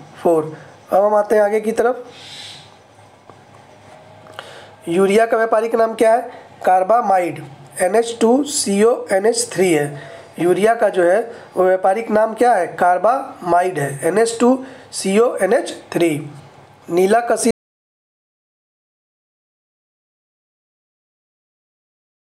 four अब हम आते हैं आगे की तरफ यूरिया का व्यापारिक नाम क्या है carbamide N H two C O N H three है यूरिया का जो है वो व्यापारिक नाम क्या है कार्बामाइड है N H two C O N H three नीला कशिश